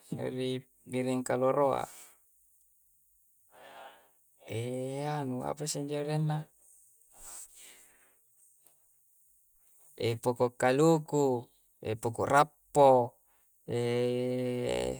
ri biring kaloroa? apasse injo arenna? poko' kaluku, epoko' rappo',